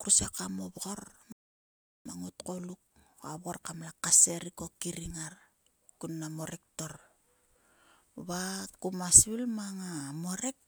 kursekam o vgor mang o tgoluk va a vgor kam la kasser rik o kering ngar kun nam o rektor. Va ko ma svil mang a morek